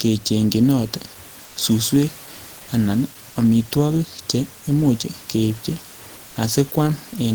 kechengchinot suswek Anan amitwogik che keibchi asi koam en